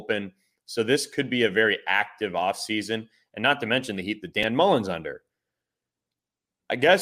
open. So this could be a very active offseason. And not to mention the heat that Dan Mullen's under. I guess